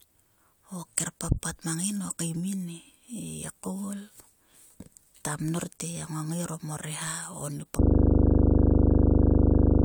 o kerpapat mang yin o keim yine. Ngiak koul ta mnor te yi ngongai orom o reha o o papat